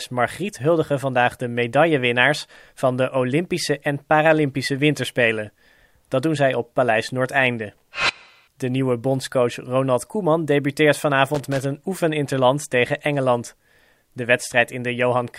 Margriet huldigen vandaag de medaillewinnaars van de Olympische en Paralympische Winterspelen. Dat doen zij op Paleis Noordeinde. De nieuwe bondscoach Ronald Koeman debuteert vanavond met een oefeninterland tegen Engeland. De wedstrijd in de Johan